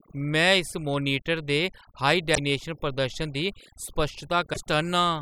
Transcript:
में इस मोनीटर दे हाई-डेफिनिशन प्रदर्शन दी स्पश्टता सटन्न आं।